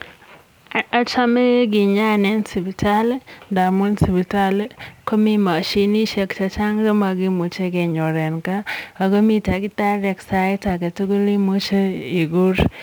Achame kenyaan en sipitali ndamun sipitali komi mashinishek che makimuche kenyor en gaa akumit takitari sait age tukul imuche ikur